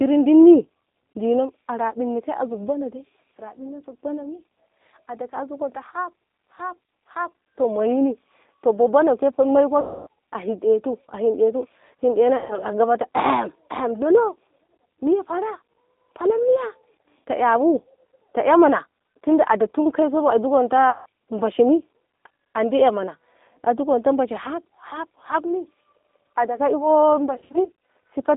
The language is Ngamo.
shiri dunni dino a rabenni ka'a zuk banoh dai rabidin zuk banoh mi ada kai a zuk haf haf haf toh moyinni to boboni ke moiko a hinɗe tu a hinde tu a bo geba lolo miya fara falai miya ta ƙabu ta ƙa mana tunda ada tun kaiso azugonta bashni andi ƙa mana azunta bashni haf haf hafmi ada kai iko mashni